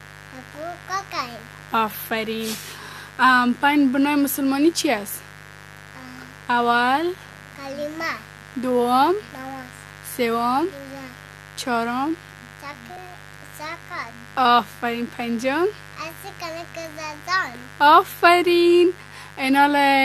آفرین پنج بنای مسلمانی چی است؟ اول کلمه دوم نماز سوم چهارم زکات آفرین پنجم آفرین اینال